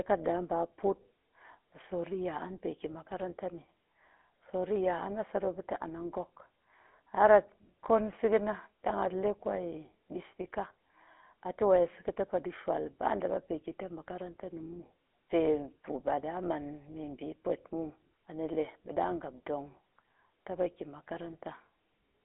kat ɗa ɓa put ɓi soor ɗi yə'an pe ki makaranta ni, soor ɗi ya'an a sat mop ti an a ngook har a kon sɨghɨna ɗang a le kwe mbis ɗika a te a sɨghɨta ɗi shwal baɗapa pe kita makaranta ni muw. Pe ku baɗa man meɓipwet mu anile ɓi ɗaa ngapdong tap aki makaranta.